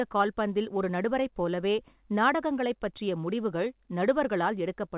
கால்பந்தில் ஒரு நடுவரைப் போலவே, நாடகங்களைப் பற்றிய முடிவுகள் நடுவர்களால்